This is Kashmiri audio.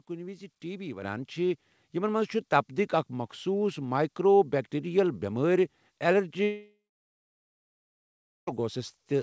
كُنہِ وِزِ ٹی بی ونان چھِ ، یمن منز چھِ تپدِق، اكھ مخصوُص مایكروبیكٹیریل بیمٲرِ ، ایلرجِك ایسپرگلوسِس تہٕ